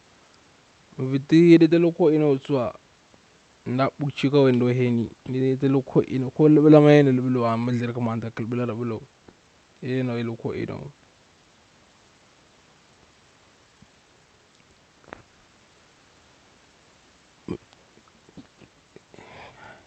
mi vir ti ya ɗa lukwa kolina wa tsuwa, da mukchakawai da ko heni, ku luɓela ma ya ɗaina luɓelawa mi tharƙamawanta kalɓelarawa to ya ɗai na luɓelaku ina wa